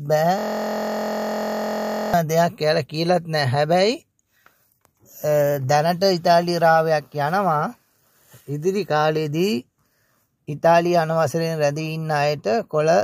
බෑ දෙයක් කියල කියලත් නෑ හැබැයි දැනට ඉතාලි රාවයක් යනවා ඉදිරි කාලයේදී ඉතාලි අනවසරෙන් රැඳී ඉන්න අයට කොළ